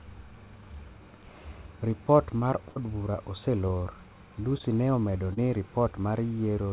ripot mar od bura oselor, Lussi ne omedo ni ripot mar yiero